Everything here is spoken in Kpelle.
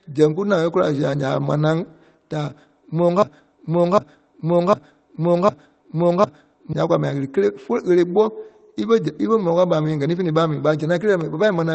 zɛŋ kunâŋ a kula su nya ɓa manaa da mɔ̀lɔŋ kao nya kwa mii a ɣele kélee. Ɣele è ɓoi ífe sɛŋ- ífe mɔ̀lɔŋ kao ɓa mii ní, kɛ́-ní ífe ní ɓa mii ní. ɓa zɛŋ da kélee da mii, ɓa pai manaa